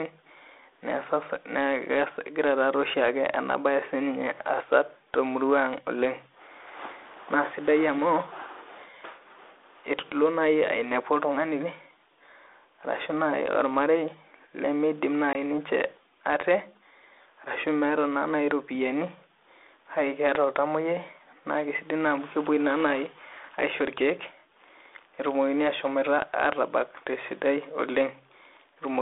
naa egira taadoi oshiake ena mbae asaatemurua ang oleng naa sidai amu elo naaji ainepu oltung'ani enaa ormarei limidim naaji aate ashu meeta naaji ropiani kake etaa olntamuoyiai naa sidai amu kepuoi naa naaji aishoo irkeek natumoki ashom atabak tesidai oleng